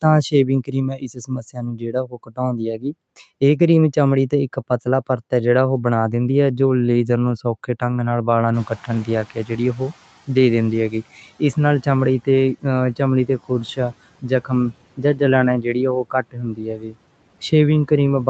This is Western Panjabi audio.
تے شیونگ کریم ایہ مسئلہ گھٹ کر دیندی ہے۔ کریم چمڑی تے اک پتلا پرت بنا دیندی ہے، لبریکیٹ کر دیندی ہے، جس نال ریزر سوکھے طریقے نال بال کٹن دی سہولت دے دیندی ہے۔ اس نال چمڑی تے خراشاں تے زخم گھٹ جاندے ہن۔ شیونگ کریم